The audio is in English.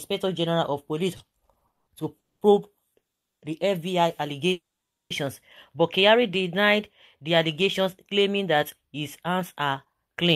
Inspector General of Police to probe the FBI allegations. But Kyari denied the allegations, claiming that his hands are clean.